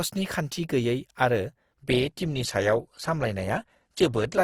क'चनि खान्थि गैयै आरो बे टीमनि सायाव सामलायनाया जोबोद